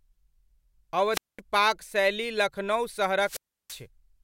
अवधी पाक शैली लखनउ सहरक